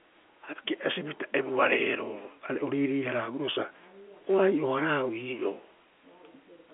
a biki'asipita ebuhareeroo, are o riiriihareero sa o ai'o- haraau ii'oo,